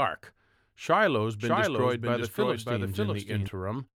Ark. Shiloh's been destroyed by the Philistines in the interim,